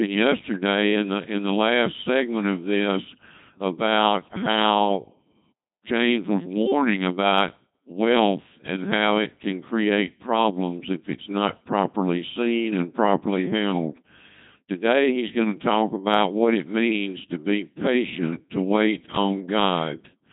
yesterday in the in the last segment of this about how James was warning about wealth and how it can create problems if it's not properly seen and properly handled. Today he's going to talk about what it means to be patient to wait on God.